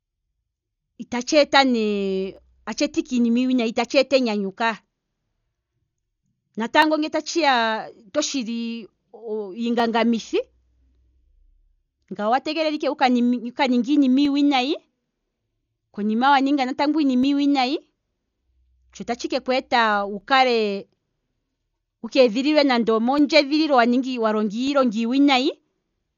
Ita tsheeta ne. atsheeta ike iinima iiwinayi, ita tshi eta enyanyu ka, natango nge ta tshiya to shili iingangamithi ngano owa tegelela ike wuka ninge iinima iiwinayi, konima waninga iinima iiwinayi tsho tatshi keeta wu kale wukeedhililwe nande omo ndjedhililo walonga iilonga iiwinayi,